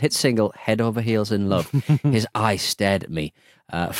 hit single, Head Over Heels in Love. his eyes stared at me uh,